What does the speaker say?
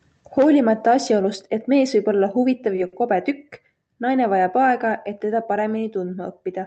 Hoolimata asjaolust, et mees võib olla huvitav ja kobe tükk - naine vajab aega, et teda paremini tundma õppida.